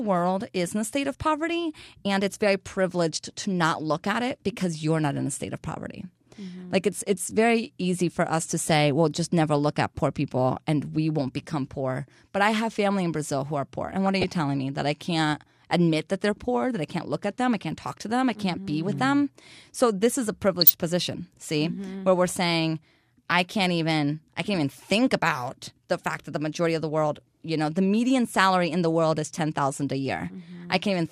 world is in a state of poverty, and it's very privileged to not look at it because you're not in a state of poverty. Mm-hmm. Like it's it's very easy for us to say, well, just never look at poor people, and we won't become poor. But I have family in Brazil who are poor, and what are you telling me that I can't? admit that they're poor, that I can't look at them, I can't talk to them, I can't mm-hmm. be with mm-hmm. them. So this is a privileged position, see, mm-hmm. where we're saying I can't even I can't even think about the fact that the majority of the world, you know, the median salary in the world is 10,000 a year. Mm-hmm. I can't even